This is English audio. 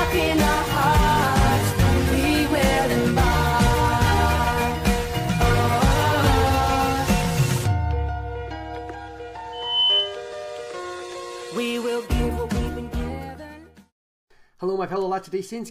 lad today, Saints